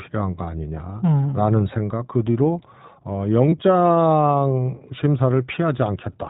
필요한 거 아니냐라는 음. 생각 그 뒤로 어 영장 심사를 피하지 않겠다.